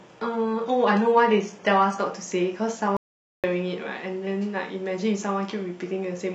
uh oh I know why they tell us not to say cause someone hearing it right and then like imagine if someone keep repeating the same